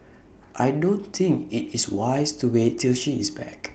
I don't think IT is wise to wait till she is back